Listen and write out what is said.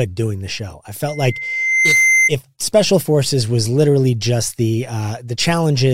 doing the show. I felt like if, if special forces was literally just the uh, the challenges